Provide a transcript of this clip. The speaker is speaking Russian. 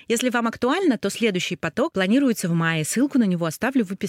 Если вам актуально, то следующий поток планируется в мае. Ссылку на него оставлю в